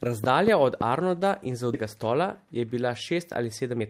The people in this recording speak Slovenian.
Razdalja od Arnolda in z pokritega stola je bila šest ali sedem